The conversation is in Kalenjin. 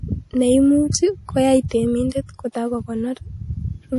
neimuch iih koyaai temindet kotagogonoor